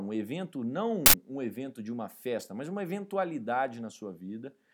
um evento, não um evento de uma festa, mas uma eventualidade na sua vida,